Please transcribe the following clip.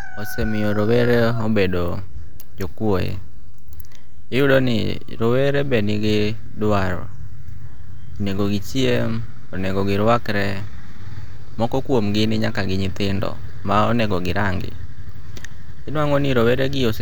osemiyo rowere obedo jakuoye, iyudo ni rowere bende nigi dwaro, onego gichiem onedo girwakre moko kumogi ninyaka gi nyithindo manyaka girangi' iyudo ni rowere gi